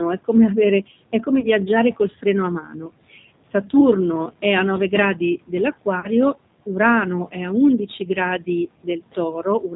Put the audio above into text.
è come, avere, è come viaggiare col freno a mano. Saturno è a 9 gradi dell'acquario Urano è a 11 gradi del toro,